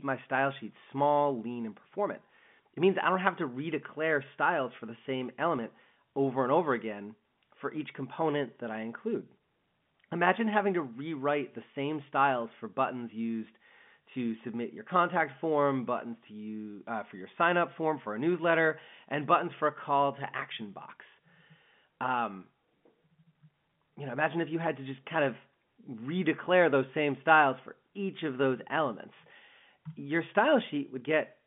my style sheet small, lean, and performant. It means I don't have to redeclare styles for the same element over and over again for each component that I include. Imagine having to rewrite the same styles for buttons used to submit your contact form, buttons to you uh, for your sign up form for a newsletter, and buttons for a call to action box. Um, you know, imagine if you had to just kind of redeclare those same styles for each of those elements. Your style sheet would get